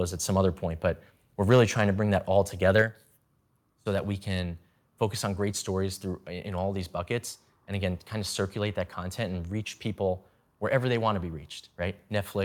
those at some other point, but we're really trying to bring that all together so that we can focus on great stories through in all these buckets and again kind of circulate that content and reach people wherever they want to be reached right netflix